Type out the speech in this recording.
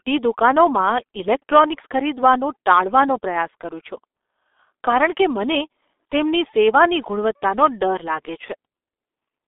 દુકાનોમાં ઇલેક્ટ્રોનિક્સ ખરીદવાનું ટાળવાનો પ્રયાસ કરું છું કારણ કે મને તેમની સેવાની ગુણવત્તાનો ડર લાગે છે.